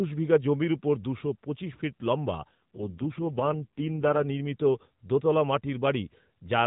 বিঘা জমির উপর দুশো পঁচিশ ফিট লম্বা ও দুশো বান টিন দ্বারা নির্মিত দোতলা মাটির বাড়ি যার